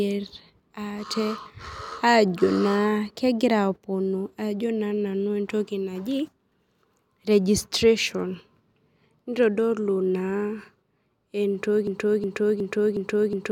ate ajo kegira aponu ajo na nanu entoki naji registration entoki